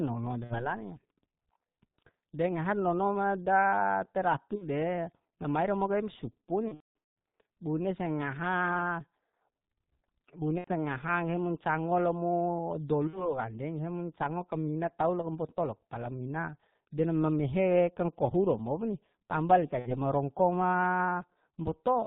nono ni de ngahar nono ma da teratu de na mai romo kaim supu ni bunesa ngaha bunes ngaha nggahi mu ncangolo mu dolu kande nggahim ncango ka mina tau lok mboto lok pala mina de na ma mehe kangkohu romop ni tamba li kai ma rongko ma mboto